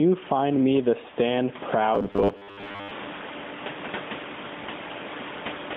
you find me the Stand Proud book?